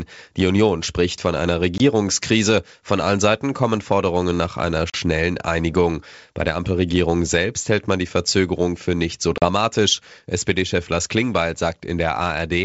Die Union spricht von einer Regierungskrise. Von allen Seiten kommen Forderungen nach einer schnellen Einigung. Bei der Ampelregierung selbst hält man die Verzögerung für nicht so dramatisch. SPD-Chef Lars Klingbeil sagt in der ARD.